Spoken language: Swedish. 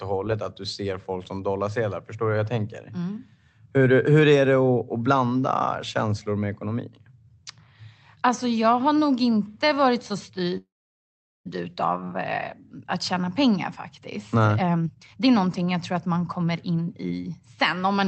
och hållet, att du ser folk som dollarsedlar. Förstår du hur jag tänker? Mm. Hur, hur är det att, att blanda känslor med ekonomi? Alltså jag har nog inte varit så styrd utav eh, att tjäna pengar faktiskt. Eh, det är någonting jag tror att man kommer in i sen, om man